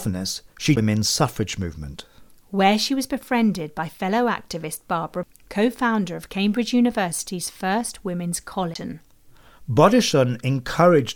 governess, she women's suffrage movement. Where she was befriended by fellow activist Barbara co founder of Cambridge University's first women's college, Girton. Bodichon encouraged